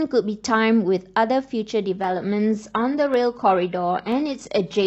could be timed with other future developments on the Rail Corridor and its